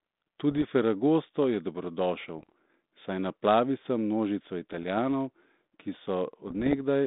Tudi ferragosto je dobrodošel, saj naplavi sem množico Italijanov, ki so od nekdaj